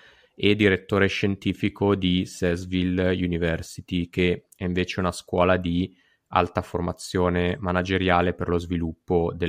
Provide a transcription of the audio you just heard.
e direttore scientifico di Sesville University, che è invece una scuola di alta formazione manageriale per lo sviluppo delle